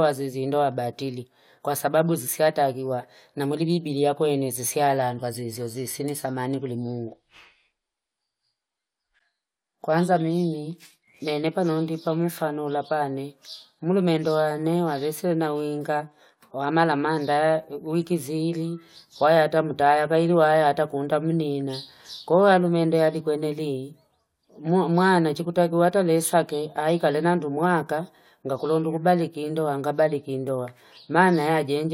sizi ndoa batili kwa sababu sa taliwa na mwili bibi yakwe sis syalanda zizio zi samani kuli Mungu. Kwanza mimi nyanepa muli mfano lapani mulinondoani nawesena winga wanalamanda wiki ziili wayata kunda munina koo aluminda kwendelii mwane chikutakiwa hata nwe swake aikale ndu mwaka ngakola nikubaliki ndoa ngabaliki i ndoa maana yajanjaluka